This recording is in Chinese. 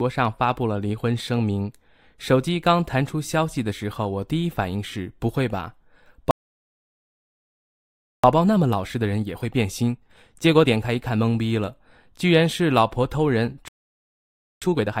博上发布了离婚声明。手机刚弹出消息的时候，我第一反应是：不会吧，宝宝那么老实的人也会变心？结果点开一看，懵逼了，居然是老婆偷人出轨的，还